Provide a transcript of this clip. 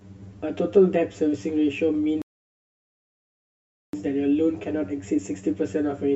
a Total Debt Servicing Ratio means that your loan cannot exceed sixty percent of